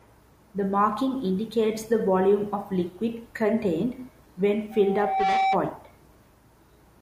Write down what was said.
The marking indicates the volume of liquid contained when filled up to that point.